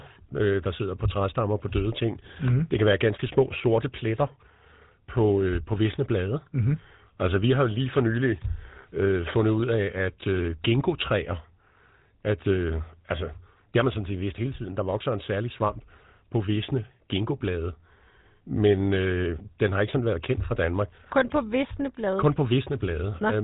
øh, der sidder på træstammer på døde ting. Mm-hmm. Det kan være ganske små sorte pletter på, øh, på visne blade. Mm-hmm. Altså, vi har lige for nylig øh, fundet ud af, at øh, gingotræer, at, øh, altså, det har man sådan set vidst hele tiden, der vokser en særlig svamp på visne gingoblade men øh, den har ikke sådan været kendt fra Danmark. Kun på visne blade? Kun på visne blade, øh,